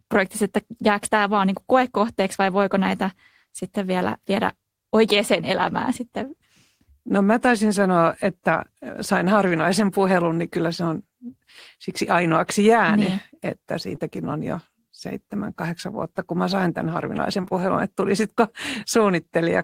projektissa, että jääkö tämä vaan niin kuin koekohteeksi vai voiko näitä sitten vielä viedä oikeaan elämään sitten? No mä taisin sanoa, että eh, sain harvinaisen puhelun, niin kyllä se on siksi ainoaksi jäänyt, niin. että siitäkin on jo seitsemän, kahdeksan vuotta, kun mä sain tämän harvinaisen puhelun, että tulisitko suunnittelijaksi,